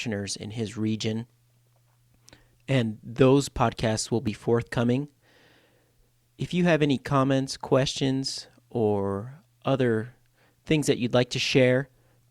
in his region and those podcasts will be forthcoming. If you have any comments, questions, or other things that you'd like to share,